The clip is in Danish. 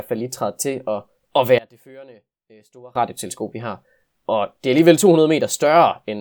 fald lige træde til at, at være det førende øh, store radioteleskop, vi har. Og det er alligevel 200 meter større end,